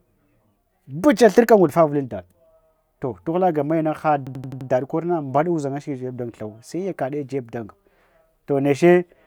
pachaka thrka ngugufavile dada to tuhala gamayana ha dada korna mbada uzhanya shid uzhanya shid